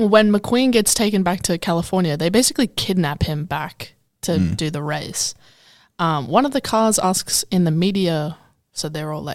when McQueen gets taken back to California, they basically kidnap him back to mm. do the race. Um, one of the cars asks in the media, so they're all like